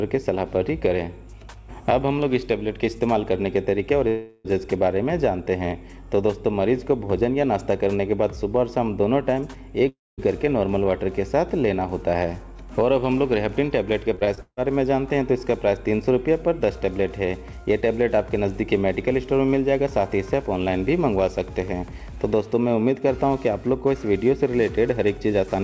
की सलाह पर ही करें अब हम लोग इस टेबलेट के इस्तेमाल करने के तरीके और डोजेज के बारे में जानते हैं तो दोस्तों मरीज़ को भोजन या नाश्ता करने के बाद सुबह और शाम दोनों टाइम एक करके नॉर्मल वाटर के साथ लेना होता है और अब हम लोग रेहप्टिन टैबलेट के प्राइस के बारे में जानते हैं तो इसका प्राइस तीन सौ रुपये पर दस टैबलेट है ये टैबलेट आपके नज़दीकी मेडिकल स्टोर में मिल जाएगा साथ ही इसे आप ऑनलाइन भी मंगवा सकते हैं तो दोस्तों मैं उम्मीद करता हूँ कि आप लोग को इस वीडियो से रिलेटेड हर एक चीज़ आसानी